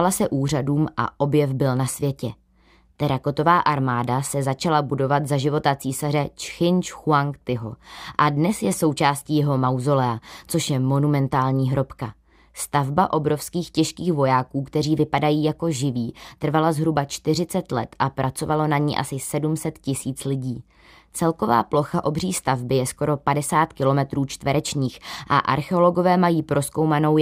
se úřadům a objev byl na světě. Terakotová armáda se začala budovat za života císaře Čchin Chuang Tyho a dnes je součástí jeho mauzolea, což je monumentální hrobka. Stavba obrovských těžkých vojáků, kteří vypadají jako živí, trvala zhruba 40 let a pracovalo na ní asi 700 tisíc lidí. Celková plocha obří stavby je skoro 50 kilometrů čtverečních a archeologové mají proskoumanou